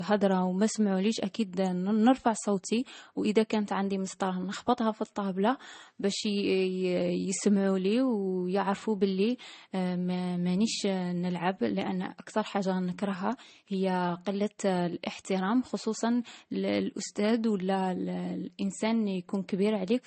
و ما سمعوليش، أكيد نتخذ الاجراءات لخرى. كاين اجراءات تاع الانضباط. إما نقّص ليهم من النقطة و لا نبعثهم لمكتب المدير بسبب الفوضى لي كانو يـ دايرينها في